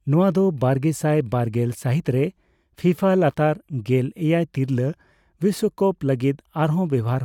ᱱᱚᱣᱟ ᱫᱚ ᱵᱟᱨᱜᱮᱥᱟᱭ ᱵᱟᱨᱜᱮᱞ ᱥᱟᱹᱦᱤᱛ ᱨᱮ ᱯᱷᱤᱯᱷᱟᱼᱞᱟᱛᱟᱨᱼᱜᱮᱞ ᱮᱭᱟᱭ ᱛᱤᱨᱞᱟᱹ ᱵᱤᱥᱥᱚᱠᱟᱯ ᱞᱟᱹᱜᱤᱫ ᱟᱨᱦᱚᱸ ᱵᱮᱣᱦᱟᱨ